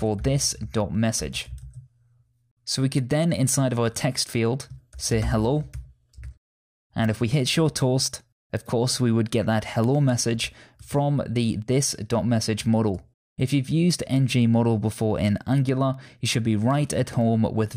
for this dot message. So we could then inside of our text field say hello. And if we hit show toast, of course we would get that hello message from the this dot message model. If you've used ng model before in Angular, you should be right at home with